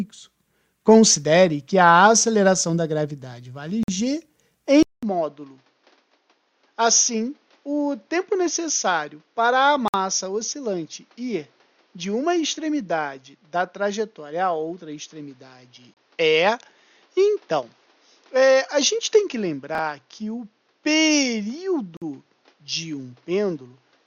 fixo. Considere que a aceleração da gravidade vale g em módulo. Assim, o tempo necessário para a massa oscilante ir de uma extremidade da trajetória à outra extremidade é. Então, é, a gente tem que lembrar que o período de um pêndulo